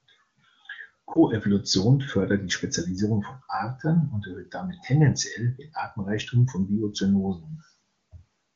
Koevolution fördert die Spezialisierung von Arten und erhöht damit tendenziell den Artenreichtum von Biozönosen.